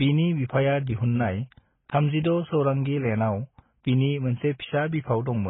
बिनि बिफाया दिहुननाय 36 चौरंगी लेनआव बिनि मोनसे फिसा बिफाव दंमोन।